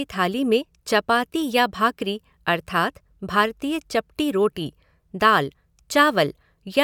थाली में चपाती या भाकरी अर्थात भारतीय चपटी रोटी, दाल, चावल या